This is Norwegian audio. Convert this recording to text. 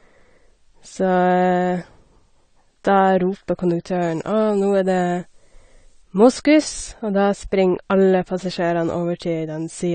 Så da roper konduktøren Å, nå er det moskus, og da springer aller passasjerene over til den sia